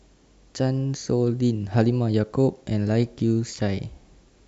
Chan Sow Lin Halimah Yacob and Lai Kew Chai